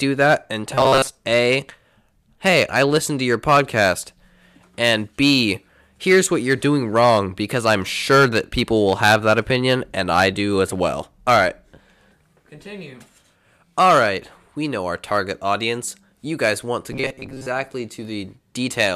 do that and tell us A, hey, I listened to your podcast, and B, here's what you're doing wrong because I'm sure that people will have that opinion, and I do as well. All right. Continue. All right. We know our target audience. You guys want to get exactly to the details.